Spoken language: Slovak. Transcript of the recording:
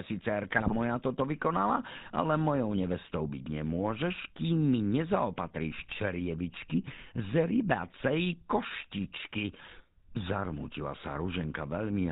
si, cerka moja, toto vykonala, ale mojou nevestou byť nemôžeš, kým mi nezaopatríš črievičky z rybacej koštičky. Zarmutila sa Ruženka veľmi